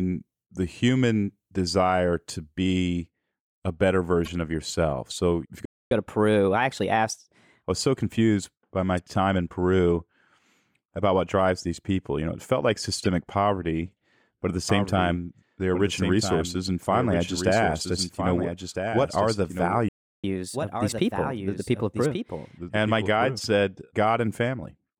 the human desire to be a better version of yourself. So if you go to Peru, I actually asked, I was so confused by my time in Peru about what drives these people. You know, it felt like systemic poverty, but at the same time, they're rich in resources. And finally, I just asked, I said, you know, wh- what are the values of these people, the, the people of Peru? And my guide said, God and family.